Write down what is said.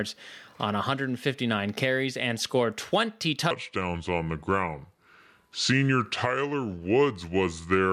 on 159 carries and scored 20 touchdowns on the ground. Senior Tyler Woods was